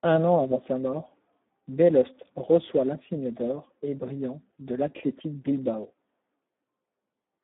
Un an avant sa mort, Belauste reçoit l'insigne d'or et brillants de l'Athletic Bilbao.